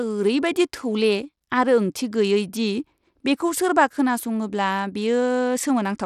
ओरैबायदि थौले आरो ओंथि गैयै दि बेखौ सोरबा खोनासङोब्ला बेयो सोमोनांथाव!